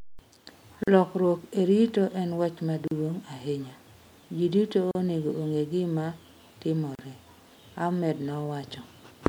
"Lokruok e rito en wach maduong' ahinya, ji duto onego ong'e gima timore", Ahmed nowacho.